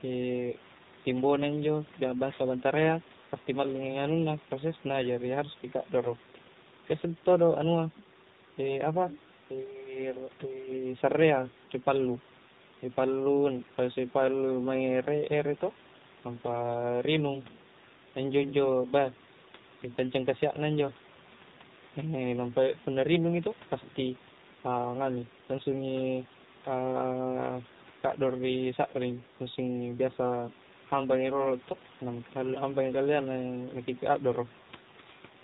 e' timbonna njo' biasa batarayya' pasti mallingi' anunna' prosesna jari' haruspi ka'doro sessa' todo' anua' e' apa e' sarrea kipallu' kipallu', kipallu passi' pallu mange' re ere' to' nampa' ri' nginung, injo' njo' bah paka'sia' na njo' inni' nampa'i punna' ri nginungi to' pasti' a'nganu i', langsungi' a ka'doro ri' sa'ring nu' sing' biasa hambangi' rolo' to', kalea' na ki'kiri a'doro